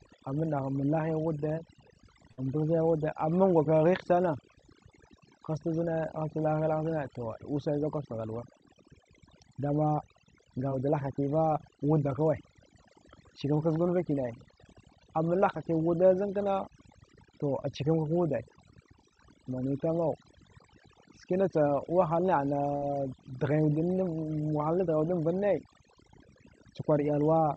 amma nahma lahigh wuda mambarzaigh wuda amma ngukka ghigh sana hasta zne hazta lahighlagh zne to osa zaghk gwadjgaft ghalwa damma ngawud lahkakiva wudakawe chikamkakazgunva kinan ai amma lahkaki wuda zankana to achikamkakwud ai, wanwitamu skinacha wahalna ana dghaiwudambanne chkwar iyalwa